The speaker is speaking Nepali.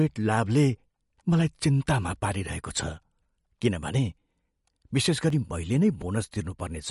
लाभले मलाई चिन्तामा पारिरहेको छ किनभने विशेष गरी मैले नै बोनस तिर्नुपर्नेछ।